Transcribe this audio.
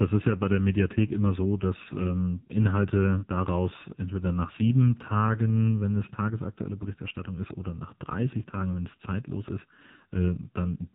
das ist ja bei der Mediathek immer so, dass ähm, Inhalte daraus entweder nach sieben Tagen, wenn es tagesaktuelle Berichterstattung ist, oder nach 30 Tagen, wenn es zeitlos ist, äh, dann